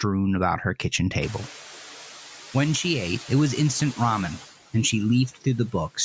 strewn about her kitchen table. When she ate, it was instant ramen, and she leafed through the book,